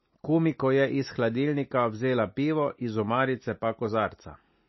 Kumiko je iz hladilnika vzela pivo, iz omarice pa kozarca.